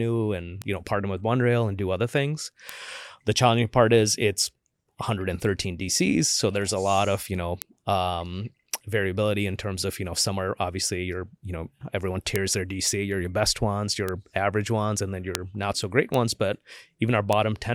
and, you know, partner with OneRail and do other things. The challenging part is it's 113 DCs, so there's a lot of, you know, um, variability in terms of you know some are obviously your you know everyone tiers their DC you're your best ones your average ones and then your not so great ones but even our bottom